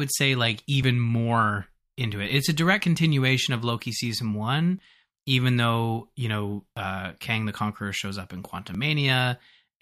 would say, like even more into it. It's a direct continuation of Loki season one, even though you know uh, Kang the Conqueror shows up in Quantumania,